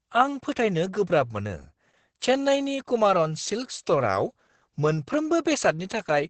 आं फोथायनो गोब्राब मोनो चेन्नाईनि कुमारन सिल्क स्ट'रआव मोनफ्रोमबो बेसादनि थाखाय